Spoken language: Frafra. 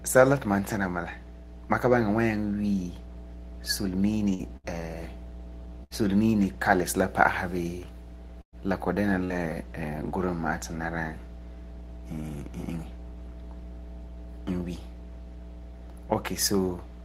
sɛla ti ma tɛra n bala, ma ka baŋɛ n wa nyaŋɛ wi solemiine solemiine colours la pa'asɛ bii la kɔ'ɔm dɛna la